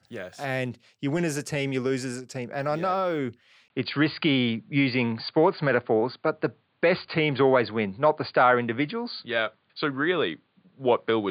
Yes. And you win as a team, you lose as a team. And I yeah. know it's risky using sports metaphors, but the best teams always win, not the star individuals. Yeah. So really, what Bill